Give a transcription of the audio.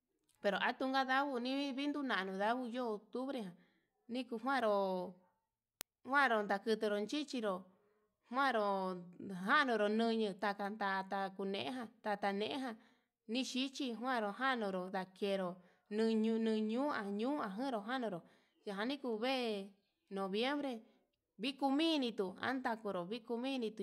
pero atunga ndanguo nii, nivindu nanu ndanguo yo'ó octubre niko njuaro njuanru datuturo chichinro njuanro njanuru yunu ta'a, takantara kuneján tatanejan ni xhichi njuanoro ndakero nuñu nuñuu kuan ñuu ndajenro kuanero yani kuu vee noviembre, vikuu minitu anta vikuu vinritu